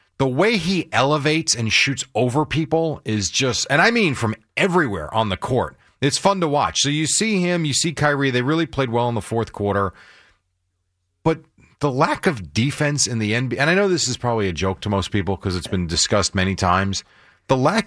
The way he elevates and shoots over people is just and I mean from everywhere on the court. It's fun to watch. So you see him, you see Kyrie, they really played well in the fourth quarter. But the lack of defense in the NBA, and I know this is probably a joke to most people because it's been discussed many times the lack